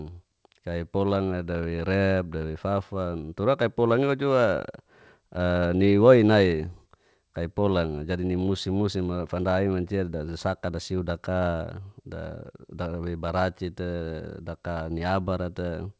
kai polanga dawei rep dawei fafan tura kai polang iwa jua a ni woi nai kai polang a jadi ni musim musim fanda ia mancia da dasaka dasiu daka da da wei baraci te daka ni abara te